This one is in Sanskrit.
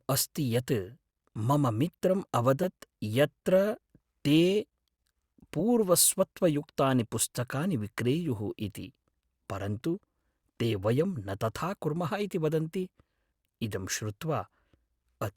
अस्ति यत् मम मित्रम् अवदत् यत्र ते पूर्वस्वत्वयुक्तानि पुस्तकानि विक्रेयुः इति, परन्तु ते वयं न तथा कुर्मः इति वदन्ति, इदं श्रुत्वा